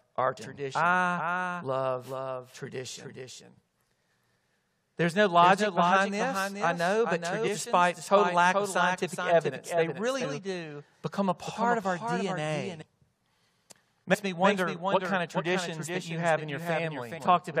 our tradition. I love tradition. There's no logic behind this, I know, but traditions, despite total lack of scientific evidence, they really do become a part of our DNA. Makes me wonder what kind of traditions that you have in your family. talked